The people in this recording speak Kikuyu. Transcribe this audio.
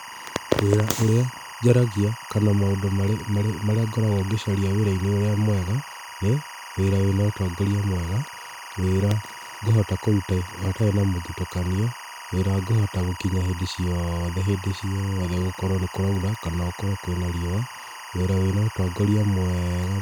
Wĩra ũrĩa njaragia kana maũndũ marĩa ngoragwo ngĩcaria wĩra-inĩ ũrĩa mwega, nĩ wĩra wĩna ũtongorĩa mwega, wĩra ngũhota kũruta hatarĩ na mũthutũkanio, wĩra ngũhota gũkinya hĩndĩ ciothe hĩndĩ cĩothe gũkorwo nĩ kũraura kana gũkorwo kwĩna rĩũa, wĩra wĩna ũtongoria mwega